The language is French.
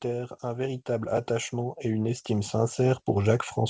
Voltaire un véritable attachement et une estime sincère pour Jacques-François.